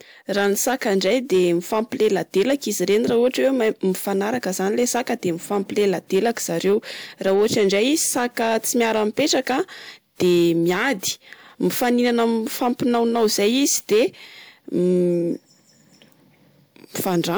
Raha ny saka ndray dia mifampileladelaka izy reny raha ohatra hoe m-mahay- mifanaraka zany ilay saka de mifampileladelaka zareo. Raha ohatra indray izy saka tsy miara-mipetraka a, dia miady mifaninana mifampinaonao izay izy de m- mifandrangotra.